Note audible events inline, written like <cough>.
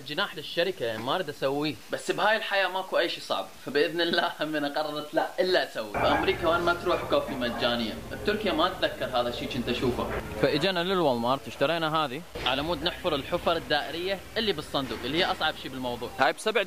الجناح للشركه يعني ما اريد اسويه بس بهاي الحياه ماكو اي شيء صعب فباذن الله <laughs> من قررت لا الا اسوي بامريكا وين ما تروح كوفي مجانيه بتركيا ما اتذكر هذا الشيء كنت اشوفه فاجينا للوال مارت اشترينا هذه على مود نحفر الحفر الدائريه اللي بالصندوق اللي هي اصعب شيء بالموضوع هاي ب 7